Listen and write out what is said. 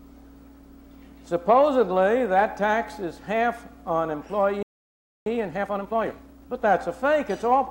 Supposedly, that tax is half on employee and half on employer. But that's a fake. It's all